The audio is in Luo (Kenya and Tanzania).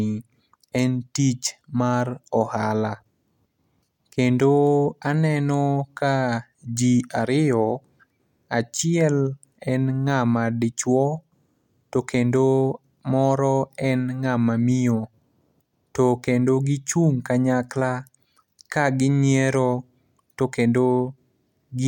en tich mar ohala, kendo aneno ka ji ariyo ,achiel en ng'ama dichuwo, to kendo moro en ng'ama miyo to kendo gichung' kanyakla ka ginyiero to kendo